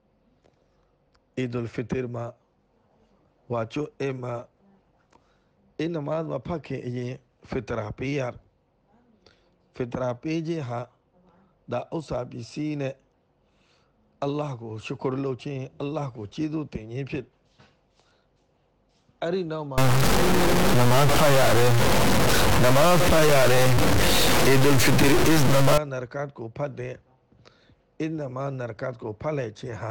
အီဒ်လ်ဖီတရ်မှာဝါချိုအမအင်းနမတ်မဖတ်ခင်အရင်ဖစ်တရာပေးရဖစ်တရာပေးခြင်းဟာဒါဥစ္စာပစ္စည်းနဲ့အလ္လာဟ်ကိုရှုခရလုပ်ခြင်းအလ္လာဟ်ကိုကျေးဇူးတင်ခြင်းဖြစ်အဲ့ဒီနောက်မှာနမတ်ဖတ်ရတယ်နမတ်ဖတ်ရတယ်အီဒူလ်ဖီတရ်အစ်နမနရကတ်ကိုဖတ်တဲ့အင်းနမနရကတ်ကိုဖတ်လိုက်ခြင်းဟာ